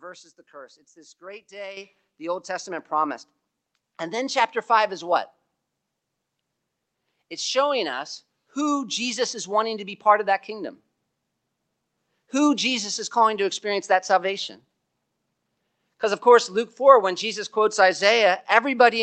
reverses the curse. It's this great day the Old Testament promised. And then chapter 5 is what? It's showing us who Jesus is wanting to be part of that kingdom, who Jesus is calling to experience that salvation. Because, of course, Luke 4, when Jesus quotes Isaiah, everybody